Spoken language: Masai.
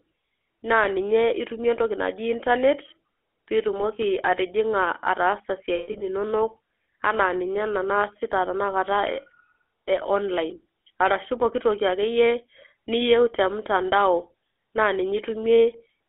naa ninye itumie entoki naji internet piitumoki atijing'a ataasa isiaitin inono ana ninye ena naasita tenakata e online. Arashu pookitoki ake iyie niyiou te mutandao naa ninye itumie